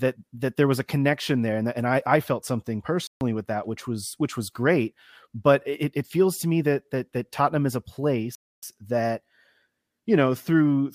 that that there was a connection there and, and I, I felt something personally with that which was which was great but it, it feels to me that that that tottenham is a place that you know through